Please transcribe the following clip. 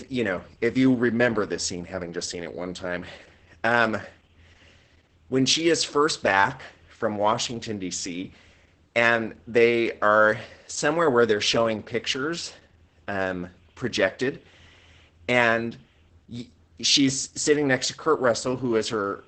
you know if you remember this scene, having just seen it one time. Um, when she is first back from Washington D.C., and they are somewhere where they're showing pictures um, projected, and she's sitting next to Kurt Russell, who is her,